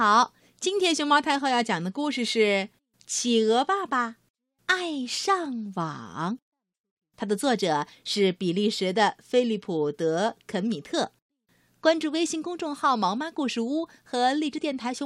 好，今天熊猫太后要讲的故事是《企鹅爸爸爱上网》，它的作者是比利时的菲利普·德肯米特。关注微信公众号“毛妈故事屋”和荔枝电台“熊